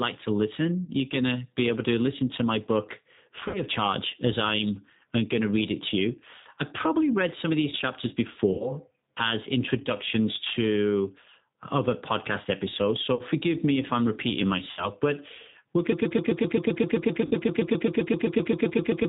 like to listen, you're going to be able to listen to my book free of charge as I'm going to read it to you. I probably read some of these chapters before as introductions to of a podcast episode, So forgive me if I'm repeating myself, but we're going